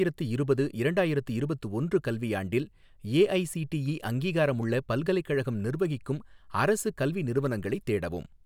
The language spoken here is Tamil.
இருபது இரண்டாயிரத்து இருபத்து ஒன்று கல்வியாண்டில் ஏஐசிடிஇ அங்கீகாரமுள்ள பல்கலைக்கழகம் நிர்வகிக்கும் அரசு கல்வி நிறுவனங்களைத் தேடவும்